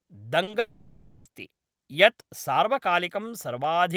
दङ्गल् अस्ति, यत् सार्वकालिकं सर्वाधिकं